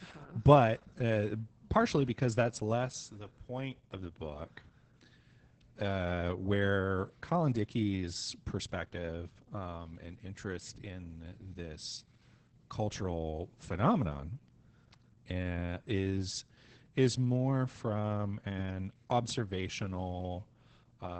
uh-huh. but uh, partially because that's less the point of the book, uh, where Colin Dickey's perspective um, and interest in this cultural phenomenon uh, is is more from an observational